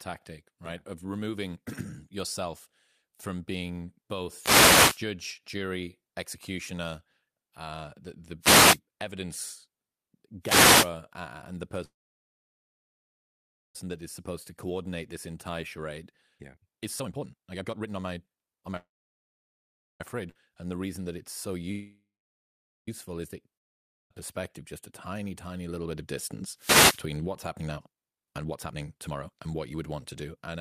tactic, right? Yeah. Of removing yourself from being both judge, jury, executioner, uh, the, the, the evidence gatherer, uh, and the person that is supposed to coordinate this entire charade. Yeah, is so important. Like I've got written on my on my fridge, And the reason that it's so useful is it perspective, just a tiny, tiny little bit of distance between what's happening now and what's happening tomorrow and what you would want to do. And